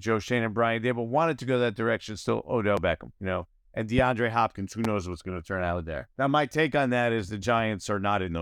Joe Schoen and Brian Daboll wanted to go that direction, still Odell Beckham, you know, and DeAndre Hopkins. Who knows what's going to turn out there? Now, my take on that is the Giants are not in